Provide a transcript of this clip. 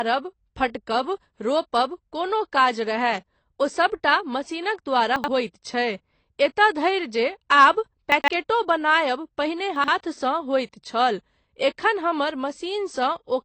फटकब, रोपब कोनो काज रहय, ओ सबटा मशीनक द्वारा होइत छै, एतय धरि जे आब पैकेटो बनायब पहीने हाथसँ होइत छल, एखन हमर मशीनसँ ओ